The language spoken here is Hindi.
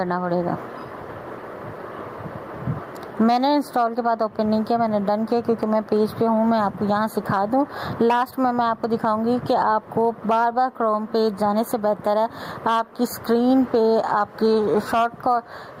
करना पड़ेगा मैंने इंस्टॉल के बाद ओपन नहीं किया मैंने डन किया क्योंकि मैं पेज पे हूँ मैं आपको यहाँ सिखा दूँ लास्ट में मैं आपको दिखाऊंगी कि आपको बार बार क्रोम पेज जाने से बेहतर है आपकी स्क्रीन पे आपकी शॉर्टकट